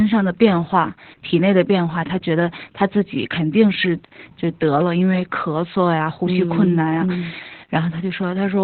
上的变化、体内的变化，他觉得他自己肯定是就得了，因为咳嗽呀、呼吸困难呀。然后他就说：“他说